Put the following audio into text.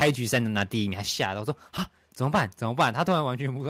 局三场拿第一名，他吓到说啊。怎么办？怎么办？他突然完全不知